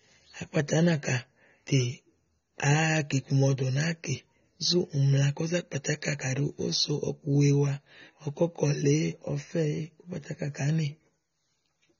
àá kpatà ánàka tè àáa kè iku màa ɔwɔ dò nàáa kè. Úni sù ù mla kózá kpàtà ákà kàɖi ówò òó so ɔkuwèe wa ɔkɔkɔ̀ lèe èéè, ɔfɛ́ èéè kpàtà ákà kàá nè.